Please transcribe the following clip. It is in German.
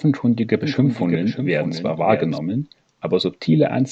Offenkundige Beschimpfungen werden zwar wahrgenommen aber subtile